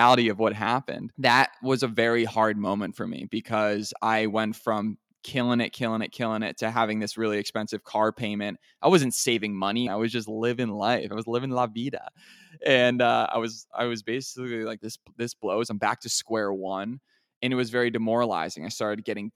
reality of what happened. That was a very hard moment for me because I went from killing it, killing it, killing it to having this really expensive car payment. I wasn't saving money. I was just living life. I was living la vida. And uh, I was I was basically like this this blows. I'm back to square one. And it was very demoralizing. I started getting